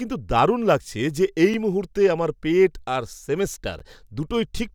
কিন্তু দারুণ লাগছে যে, এই মুহূর্তে আমার পেট আর সেমেস্টার, দুটোই ঠিকঠাক